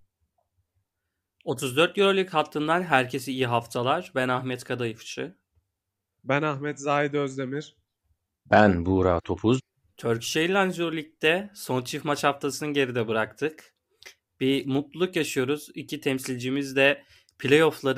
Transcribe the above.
34 Euroleague hattından herkese iyi haftalar. Ben Ahmet Kadayıfçı. Ben Ahmet Zahid Özdemir. Ben Buğra Topuz. Turkish Airlines Euroleague'de son çift maç haftasını geride bıraktık. Bir mutluluk yaşıyoruz. İki temsilcimiz de playoff'ları